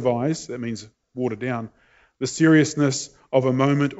that means water down, the seriousness of a moment